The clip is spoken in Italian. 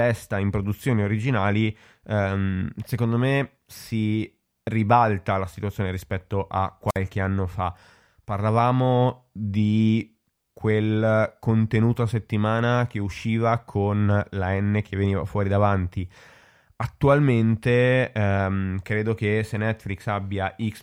investa in produzioni originali, ehm, secondo me si ribalta la situazione rispetto a qualche anno fa. Parlavamo di quel contenuto a settimana che usciva con la N che veniva fuori davanti Attualmente ehm, credo che se Netflix abbia X